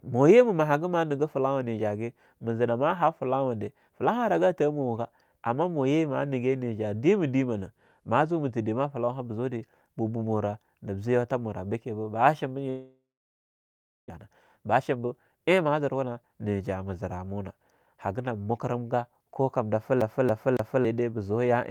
Mo ye ma mahhaga ma nige gah felawa, ni ja'a geh, ma ze nama hab felawade, fellawa aragah a tah muwa gah. Amma maye ma negim nija'a dimah - dimah na ma zu ma tedah ma fellauha ba zue de bah bumorah, nab zee yautha morah, be ke boo ba shimbe nyena nah, ba shim bo eing mah zirwa nah nija'a ma zirah muna. Haga nab mokurimgah, ko kam dah feli sai dai ba zu yah eing